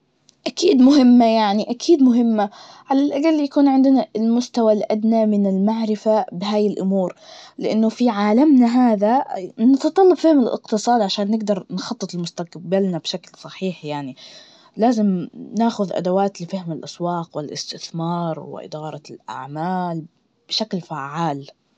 أكيد مهمة يعني, أكيد مهمة, على الأقل يعني, بيكون عندنا المستوى الأدنى من المعرفة, بهاي الأمور, لأنه في عالمنا هذا ي- نتتطلب فهم الإقتصاد, علشان نقدر نخطط لمستقبلنا بشكل صحيح يعني, لازم ناخد أدوات لفهم الأسواق, والإستثمار, وإدارة الأعمال بشكل فعال.